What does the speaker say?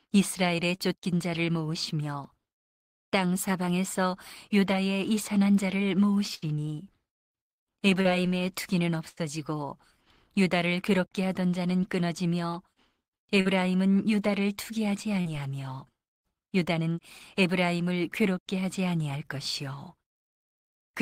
이스라엘의 쫓긴 자를 모으시며 땅 사방에서 유다의 이산한 자를 모으시리니 에브라임의 투기는 없어지고 유다를 괴롭게 하던 자는 끊어지며 에브라임은 유다를 투기하지 아니하며 유다는 에브라임을 괴롭게 하지 아니할 것이요